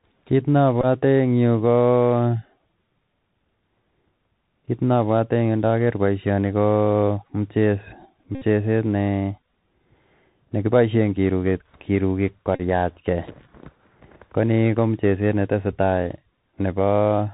Kit nobwote ndoker bioshoni mucheset ne nekiboishen keruget mucheset netesetai nebo